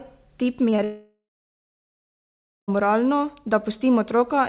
tip mi je moralno, da pustim otroka